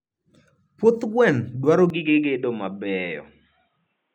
Puoth gweno dwaro gige gedo mabeyo.